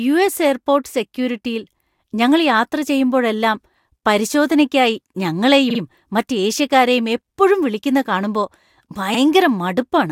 US. Airport സെക്യൂരിറ്റിയിൽ ഞങ്ങൾ യാത്ര ചെയ്യുമ്പോഴെല്ലാം പരിശോധനയ്ക്കായി ഞങ്ങളെയും മറ്റ് ഏഷ്യക്കാരെയും എപ്പോഴും വിളിക്കുന്ന കാണുമ്പോ ഭയങ്കര മടുപ്പാണ്.